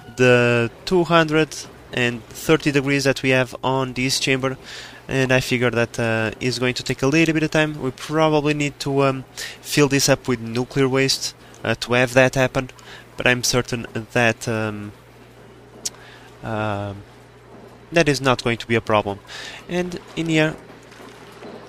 the 230 degrees that we have on this chamber and I figure that uh, is going to take a little bit of time. We probably need to um, fill this up with nuclear waste uh, to have that happen, but I'm certain that um, uh, that is not going to be a problem. And in here,